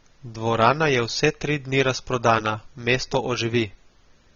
Dvorana je vse tri dni razprodana, mesto oživi.